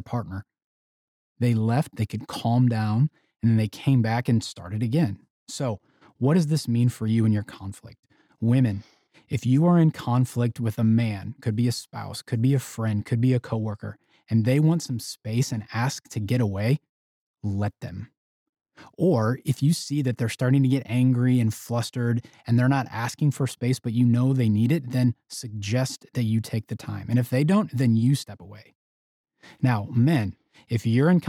partner, they left, they could calm down and then they came back and started again. So, what does this mean for you in your conflict? Women, if you are in conflict with a man, could be a spouse, could be a friend, could be a coworker, and they want some space and ask to get away, let them. Or if you see that they're starting to get angry and flustered and they're not asking for space, but you know they need it, then suggest that you take the time. And if they don't, then you step away. Now, men, if you're in